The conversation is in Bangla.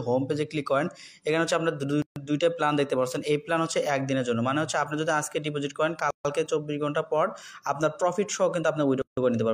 হোম পেজে ক্লিক করেন এখানে হচ্ছে আপনার দুইটা প্ল্যান দেখতে পাচ্ছেন এই প্ল্যান হচ্ছে একদিনের জন্য মানে হচ্ছে আপনি যদি আজকে ডিপোজিট করেন কালকে চব্বিশ ঘন্টা পর আপনার প্রফিট সহ কিন্তু আপনি উইডো করে নিতে